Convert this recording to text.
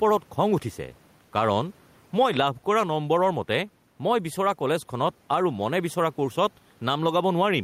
ওপৰত খং উঠিছে কাৰণ মই লাভ কৰা নম্বৰৰ মতে মই বিচৰা কলেজখনত আৰু মনে বিচৰা ক'ৰ্ছত নাম লগাব নোৱাৰিম৷